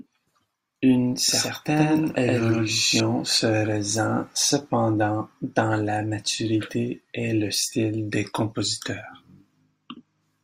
Une certaine évolution se ressent cependant dans la maturité et le style des compositeurs.